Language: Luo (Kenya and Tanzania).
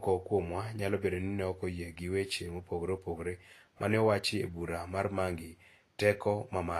kuomwa nyalo bedo ni ok oyie gi weche mopogore opogore ma ne owachi e bura mar mangi teko ma